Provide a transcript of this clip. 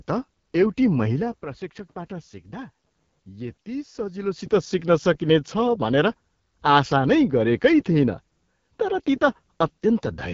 त एउटी महिला प्रशिक्षकबाट सिक्दा यति सजिलोसित सिक्न सकिनेछ भनेर आशा नै गरेकै थिइनँ तर ती त अत्यन्त